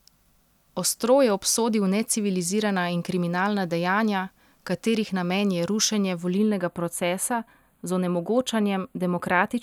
Ostro je obsodil necivilizirana in kriminalna dejanja, katerih namen je rušenje volilnega procesa z onemogočanjem demokratične